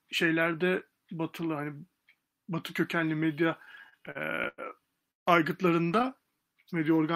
şeylerde batılı hani batı kökenli medya e, aygıtlarında medya